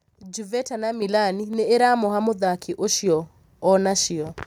Juveta na Milani nĩiramũha mũthaki ũcio onacio.